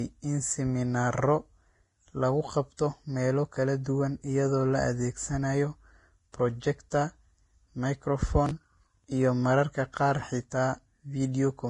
in seminar-ro lagu qabto meelo kala duwan iyadoo la adeegsanayo projector, microphone, iyo mararka qaar xitaa video